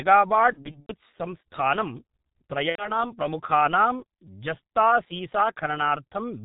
megawatt विद्युत्संस्थानं त्रयाणां प्रमुखानां जस्तासीसाखननार्थं